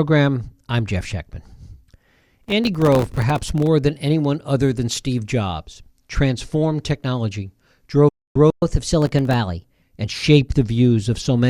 program. I'm Jeff Schechtman. Andy Grove, perhaps more than anyone other than Steve Jobs, transformed technology, drove growth of Silicon Valley, and shaped the views of so